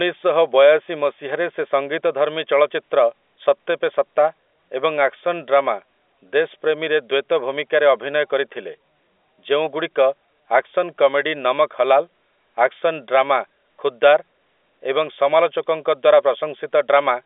ଉଣେଇଶଶହବୟାଶି ମସିହାରେ ସେ ସଙ୍ଗୀତଧର୍ମୀ ଚଳଚ୍ଚିତ୍ର 'ସତ୍ତେ ପେ ସତ୍ତା' ଏବଂ ଆକ୍ସନ୍ ଡ୍ରାମା 'ଦେଶ୍ ପ୍ରେମୀ'ରେ ଦ୍ୱୈତ ଭୂମିକାରେ ଅଭିନୟ କରିଥିଲେ ଯେଉଁ ଗୁଡ଼ିକ action comedy 'Namak Halaal', action drama 'Khuddar' ଏବଂ ସମାଲୋଚକଙ୍କ ଦ୍ୱାରା ପ୍ରସଂଶିତ ଡ୍ରାମା